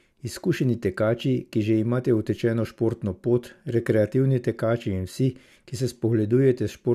Izkušeni tekači, ki že imate utečeno športno pot, rekreativni tekači in vsi, ki se spogledujete s